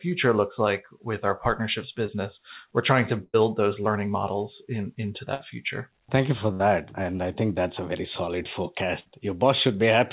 future looks like with our partnerships business, we're trying to build those learning models in, into that future. Thank you for that. And I think that's a very solid forecast. Your boss should be happy